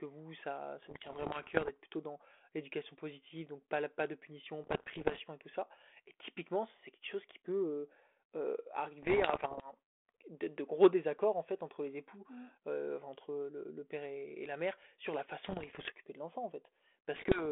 que vous ça ça vous tient vraiment à cœur d'être plutôt dans l'éducation positive donc pas pas de punition pas de privation et tout ça et typiquement c'est quelque chose qui peut euh, euh, arriver à enfin de, gros désaccords en fait entre les époux mmh. euh, entre le, père et, et, la mère sur la façon dont il faut s'occuper de l'enfant en fait parce